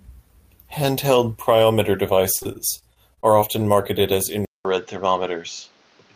Handheld pyrometer devices are often marketed as infrared thermometers.